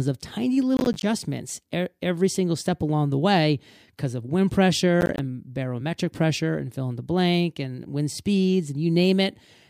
of tiny little adjustments every single step along the way because of wind pressure and barometric pressure and fill in the blank and wind speeds and you name it.